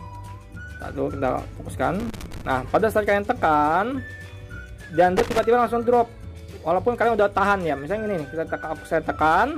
lalu kita fokuskan. Nah, pada saat kalian tekan dan dia tiba-tiba langsung drop. Walaupun kalian udah tahan ya, misalnya ini nih, kita tekan, aku saya tekan,